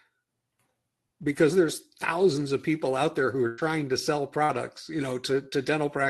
because there's thousands of people out there who are trying to sell products, you know, to, to dental